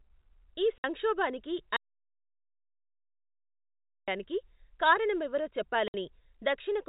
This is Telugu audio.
ఈ సంక్షోభానికి, దెబ్బతినడానికి కారణమెవరో చెప్పాలని దక్షిణ